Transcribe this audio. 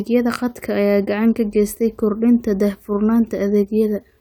Adeegyada khadka ayaa gacan ka geysta kordhinta daahfurnaanta adeegyada.